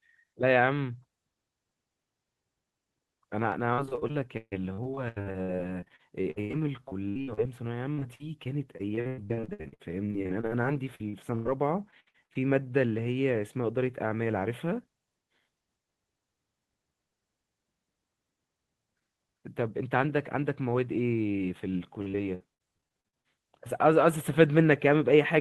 لا يا عم انا انا عاوز اقول لك يعني اللي هو آه، ايام الكلية وايام ثانوية عامة دي كانت ايام جامدة يعني فاهمني يعني انا انا عندي في ال- في سنة رابعة في مادة اللي هي اسمها إدارة أعمال عارفها طب انت عندك عندك مواد ايه في الكلية عايز عايز عايز استفاد منك يا عم بأي حاجة